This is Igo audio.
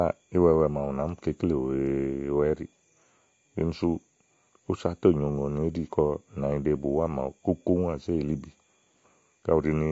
iwɛwɛ màawu nàáá mi kè íkle wèewɛ ɛ́ɖìì, kíni súù úsa á tò nyòo ùŋonì íɖì kɔ nànyiɖe bùwà màaɖu kóŋú kóŋú àzéìlíbi, ka ù ɖi ni